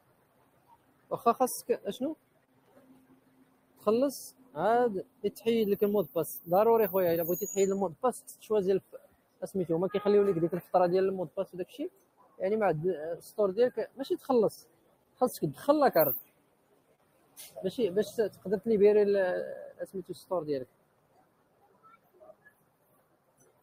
واخا خاصك اشنو تخلص عاد تحيد لك المود باس ضروري خويا الا بغيتي تحيد المود باس تشوازي الف... اسميتو ما كيخليو لك ديك الفتره ديال المود باس وداك الشيء يعني مع السطور آه، ديالك ماشي تخلص خاصك تدخل لاكارت ماشي باش تقدر تليبيري آه، اسميتو السطور ديالك